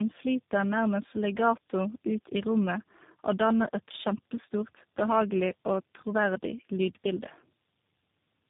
flyter nærmest legato ut i rommet og danner et kjempestort, behagelig og troverdig lydbilde.